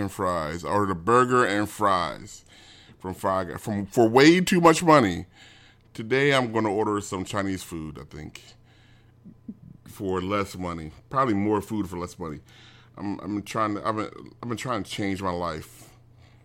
and fries. I ordered a burger and fries from Five Guys from for way too much money. Today I'm going to order some Chinese food. I think for less money, probably more food for less money. I'm, I'm trying to I've been, I've been trying to change my life